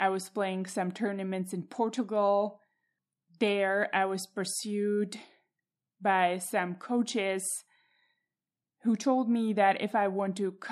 I was playing some tournaments in Portugal. There, I was pursued by some coaches who told me that if I want to